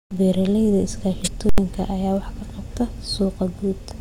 Beeralayda iskaashatooyinka ayaa wax ka qabta suuqa guud.